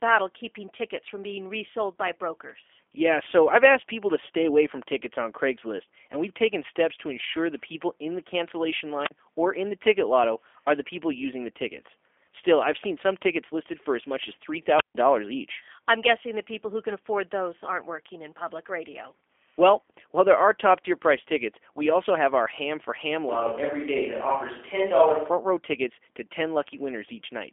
battle keeping tickets from being resold by brokers. Yeah, so I've asked people to stay away from tickets on Craigslist, and we've taken steps to ensure the people in the cancellation line or in the ticket lotto are the people using the tickets. Still, I've seen some tickets listed for as much as $3,000 each. I'm guessing the people who can afford those aren't working in public radio. Well, while there are top tier price tickets, we also have our Ham for Ham Lotto every day that offers $10 front row tickets to 10 lucky winners each night.